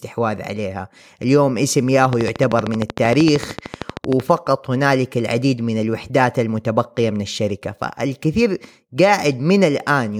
الاستحواذ عليها اليوم اسم ياهو يعتبر من التاريخ وفقط هنالك العديد من الوحدات المتبقية من الشركة فالكثير قاعد من الآن